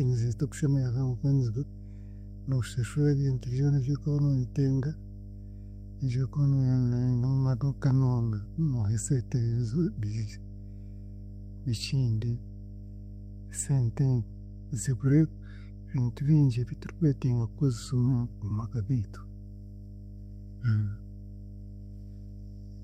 nizireeta okusheemererwa ahabw'okuba niza nooshashura ebintu byona ebi orikuba nooyetenga ebyorikuba nooye nooyenda omu maduuka nonda nooha eseete ozihe biije. Ekindi esente nizigura ebintu bingi ebiturikwetenga kukozesa omu omu maka giitu.